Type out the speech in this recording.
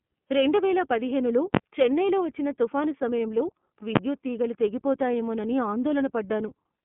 రెండువేల పదిహేనులో చెన్నైలో వచ్చిన తుఫాను సమయంలో విద్యుత్ తీగలు తెగిపోతాయేమోనని ఆందోళన పడ్డాను.